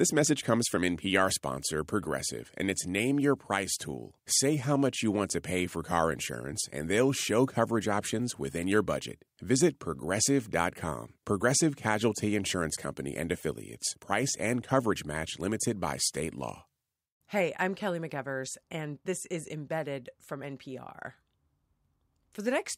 This message comes from NPR sponsor Progressive, and it's Name Your Price Tool. Say how much you want to pay for car insurance, and they'll show coverage options within your budget. Visit progressive.com. Progressive Casualty Insurance Company and Affiliates. Price and coverage match limited by state law. Hey, I'm Kelly McEvers, and this is Embedded from NPR. For the next